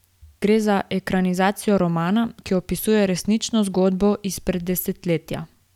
Gre za ekranizacijo romana, ki opisuje resnično zgodbo izpred desetletja.